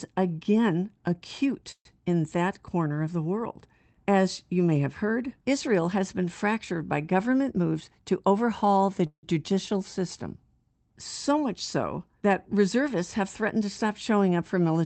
again acute in that corner of the world. As you may have heard, Israel has been fractured by government moves to overhaul the judicial system. So much so that reservists have threatened to stop showing up for